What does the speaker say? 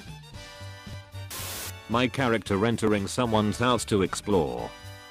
My character entering someone's house to explore.